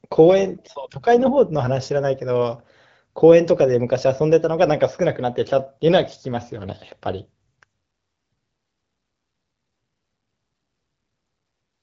公園、そう都会の方の話知らないけど、公園とかで昔遊んでたのがなんか少なくなってきたっていうのは聞きますよね、やっぱり。